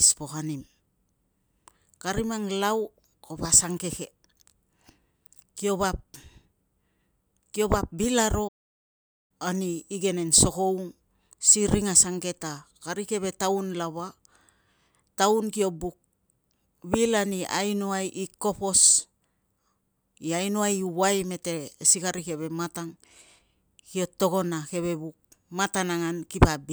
pok anim. Kari mang lau kapo asangke kio vap kio vap vil aro ani igenen sokoung, si ring asange ta, kari keve taun lava, taun kio buk vil ani ainoai i kopos, i ainoai i uai mete i si kari keve matang kio togon a keve vuk matan angan ki pa